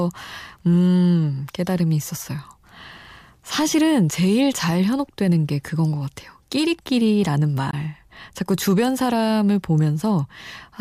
음 깨달음이 있었어요. 사실은 제일 잘 현혹되는 게 그건 것 같아요. 끼리끼리라는 말. 자꾸 주변 사람을 보면서